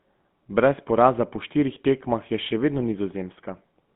Brez poraza po štirih tekmah je še vedno Nizozemska.